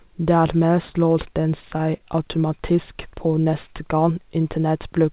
Dermed slår den seg automatisk på neste gang internettbrukeren